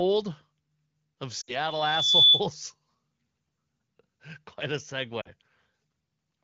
mold of Seattle assholes. Quite a segue.